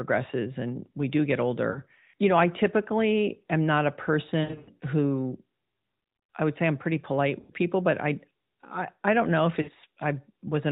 progresses and we do get older. You know, I typically am not a person who I would say I'm pretty polite people, but I, I, I don't know if it's I was an